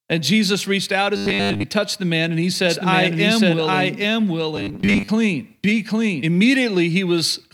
And Jesus reached out his hand and he touched the man and he said, I am willing, be clean. Immediately he was